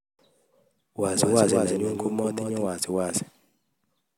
wasiwasi nenyu ko matinye wasiwasi